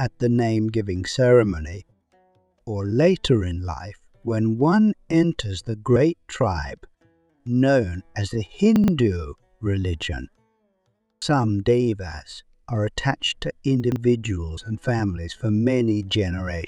at the name giving ceremony or later in life when one enters the great tribe known as the Hindu religion. Some devas are attached to individuals and families for many generations.